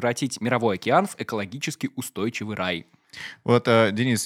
превратить мировой океан в экологически устойчивый рай. Вот, э, Денис,